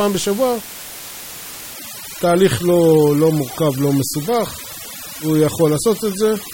פעם בשבוע. תהליך לא, לא מורכב, לא מסובך, הוא יכול לעשות את זה.